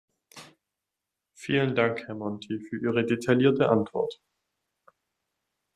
Vielen Dank, Herr Monti, für Ihre detaillierte Antwort.